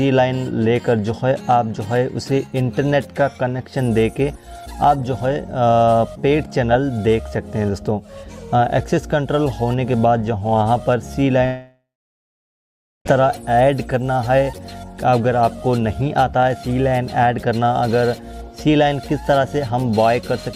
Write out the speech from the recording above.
line लेकर जो है आप जो है उसे इंटरनेट का कनेक्शन दे के आप जो है पेड चैनल देख सकते हैं दोस्तों एक्सेस कंट्रोल होने के बाद जो वहाँ पर सी लाइन तरह ऐड करना है अगर आपको नहीं आता है सी लाइन ऐड करना अगर सी लाइन किस तरह से हम बॉय कर सकते